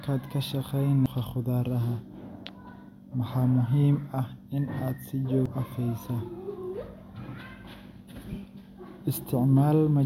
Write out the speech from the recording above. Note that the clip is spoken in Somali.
markaad ka shaqaynayso suuqa khudradda, waxaa muhiim ah in aad si joogto afayso. Isticmaal